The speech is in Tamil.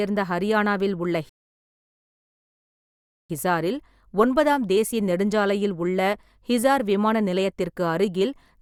சேர்ந்த ஹரியானாவில் உள்ள ஹிசாரில் ஒன்பதாம் தேசிய நெடுஞ்சாலையில் உள்ள ஹிசார் விமான நிலையத்திற்கு அருகில்